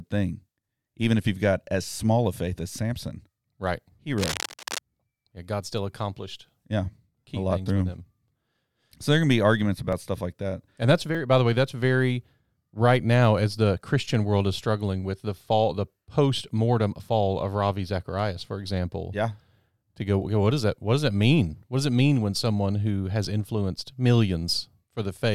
thing. Even if you've got as small a faith as Samson. Right. Hero. Yeah, God still accomplished. Yeah. Key a lot through him. So there to be arguments about stuff like that. And that's very by the way, that's very right now as the Christian world is struggling with the fall the post mortem fall of Ravi Zacharias, for example. Yeah to go, what does that what does that mean? What does it mean when someone who has influenced millions for the